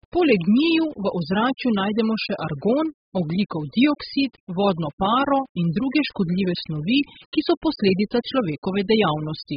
Poleg njiju v ozračju najdemo še argon, ogljikov dioksid, vodno paro in druge škodljive snovi, ki so posledica človekove dejavnosti.